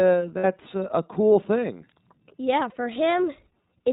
uh, that's a cool thing? Yeah, for him, it